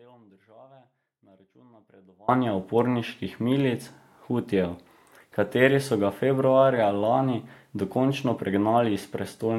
napredovanja uporniških milic hutijev, kateri so ga februarja lani dokončno pregnali iz prestolnice